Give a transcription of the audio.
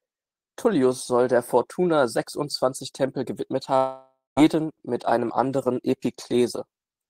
Tullius soll der Fortuna sechsundzwanzig Tempel gewidmet haben, jeden mit einer anderen Epiklese.